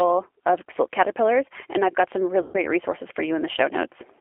of silk caterpillars, and I've got some really great resources for you in the show notes.